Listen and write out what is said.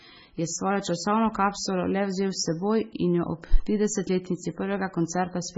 je svojo časovno kapsulo le vzel s seboj in jo ob tridesetletnici prvega koncerta